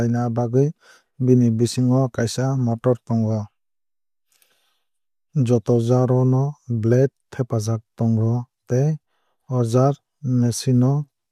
khlaina bagwui bini bisingo kaisa motor tongo. Joto jar o no blade thepajak tongo tei o jar machine o